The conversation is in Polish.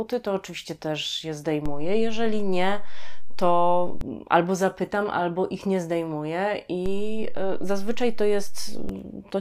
buty, to oczywiście też je zdejmuję. Jeżeli nie, to albo zapytam, albo ich nie zdejmuję i e, zazwyczaj to jest, to,